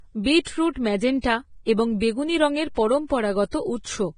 Beetroot magenta এবং বেগুনি রঙের পরম্পরাগত উৎস।